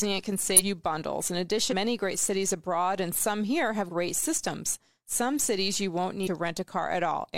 it can save you bundles. In addition, many great cities abroad and some here have great systems. Some cities you won't need to rent a car at all.